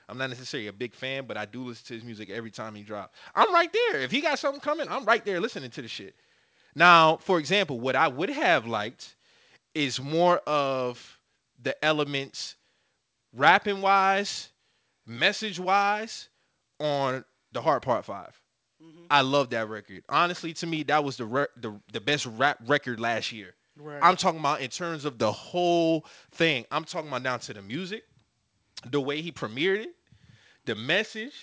I'm not necessarily a big fan, but I do listen to his music every time he drops. I'm right there. If he got something coming, I'm right there listening to the shit. Now, for example, what I would have liked is more of the elements rapping wise, message wise on the Heart Part 5. Mm-hmm. I love that record. Honestly, to me, that was the, re- the the best rap record last year. Right. I'm talking about in terms of the whole thing. I'm talking about down to the music, the way he premiered it, the message,